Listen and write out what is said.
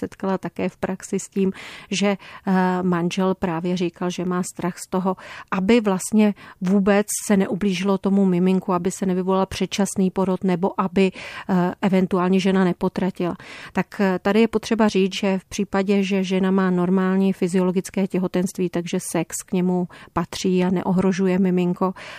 setkala také v praxi s tím, že eh, manžel právě říkal, že má strach z toho, aby vlastně vůbec se neublížilo tomu miminku, aby se nevyvolal předčasný porod nebo aby eh, eventuálně žena nepotratila. Tak eh, tady je potřeba říct, že v případě, že žena má normální fyzi fyziologické těhotenství, takže sex k němu patří a neohrožuje miminko.